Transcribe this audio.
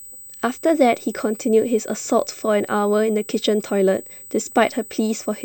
after that he continued his assault for an hour in the kitchen toilet despite her pleas for him